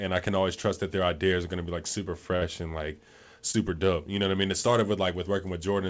and I can always trust that their ideas are going to be like super fresh and like super dope. You know what I mean? It started with like with working with Jordan,